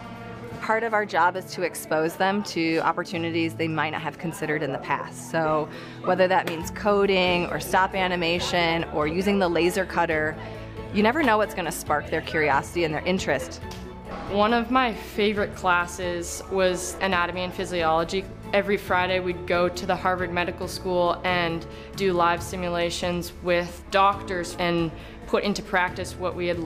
Part of our job is to expose them to opportunities they might not have considered in the past. So whether that means coding or stop animation or using the laser cutter, you never know what's going to spark their curiosity and their interest. One of my favorite classes was anatomy and physiology. Every Friday we'd go to the Harvard Medical School and do live simulations with doctors and put into practice what we had